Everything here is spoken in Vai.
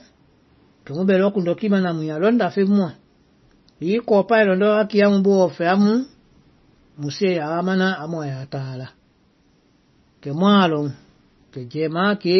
kɛ mu bɛ lɔ kundɔkii mana mu ya lɔŋ na feŋ mua, hiŋi kɔɔpaŋ lɔndɔ́ wa ki mu boo, fɛla mu musuɛ ya a mana amu a yaa taa a la. kɛ muã a lɔŋ, kɛ jɛmaã kee